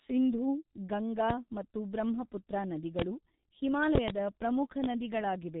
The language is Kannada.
ಸಿಂಧೂ, ಗಂಗಾ ಮತ್ತು ಬ್ರಹ್ಮಪುತ್ರ ನದಿಗಳು ಹಿಮಾಲಯದ ಪ್ರಮುಖ ನದಿಗಳಾಗಿವೆ.